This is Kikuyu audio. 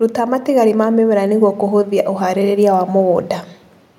Ruta matigari ma mĩmera nĩguo kũhũthia ũharĩria wa mũgunda.